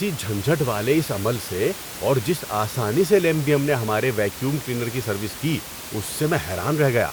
جھنجھٹ والے اس عمل سے اور جس آسانی سے کیمبیم نے ہمارے ویکیوم کلینر کی سروس کی اس سے میں حیران رہ گیا۔